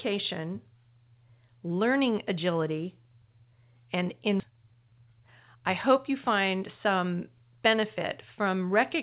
communication, learning agility, and influence. I hope you find some benefit from